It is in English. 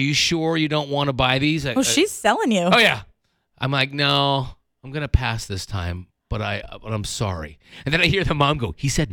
you sure you don't want to buy these? oh, I, she's selling you. Oh, yeah. I'm like, No, I'm going to pass this time, but, I, but I'm sorry. And then I hear the mom go, He said